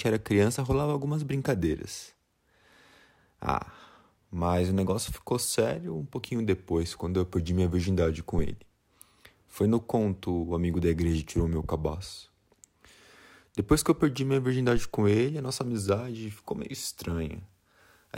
era criança, rolava algumas brincadeiras. Ah, mas o negócio ficou sério um pouquinho depois, quando eu perdi minha virgindade com ele. Foi no conto o amigo da igreja tirou meu cabaço. Depois que eu perdi minha virgindade com ele, a nossa amizade ficou meio estranha. A